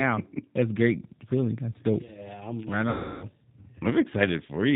now. That's great feeling. That's dope. Yeah, I'm right I'm excited for